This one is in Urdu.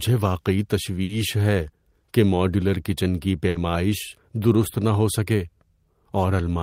واقعی تشویش ہے کہ ماڈیولر کچن کی پیمائش درست نہ ہو سکے، اور الماری